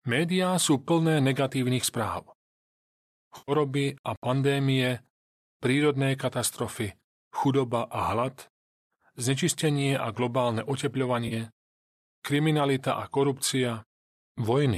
Médiá sú plné negatívnych správ. Choroby a pandémie, prírodné katastrofy, chudoba a hlad, znečistenie a globálne otepľovanie, kriminalita a korupcia, vojny.